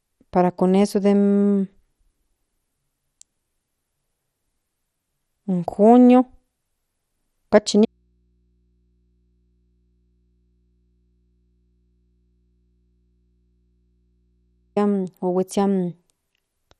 para con eso den junio okachi nijki o huetsia in